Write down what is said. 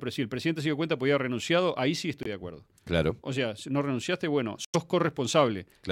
pero si el presidente se dio cuenta, podía haber renunciado, ahí sí estoy de acuerdo. Claro. O sea, si no renunciaste, bueno, sos corresponsable. Claro.